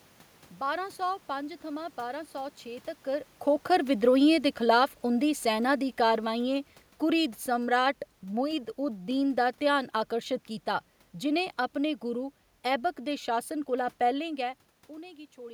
बारां सौ पंज थमां बारां सौ छे तक्कर खोखर विद्रोहियें दे खलाफ उं'दी सैना दी कारवाइयें घुरिद सम्राट मुइज अद दीन दा ध्यान आकर्शत कीता, जि'नें अपने गुरु ऐबक दे शासन कोला पैह्‌लें गै उ'नें गी छोड़ी